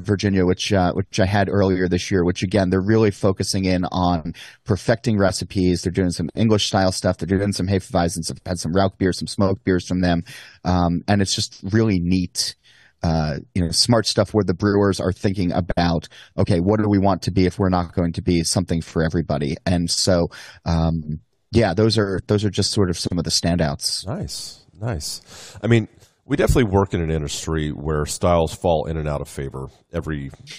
Virginia, which uh, which I had earlier this year. Which again, they're really focusing in on perfecting recipes. They're doing some English style stuff. They're doing some hefeweizens. I've had some Rauch beer, some smoked beers from them, um, and it's just really neat uh, you know smart stuff where the brewers are thinking about okay what do we want to be if we're not going to be something for everybody and so um, yeah those are those are just sort of some of the standouts nice nice i mean we definitely work in an industry where styles fall in and out of favor every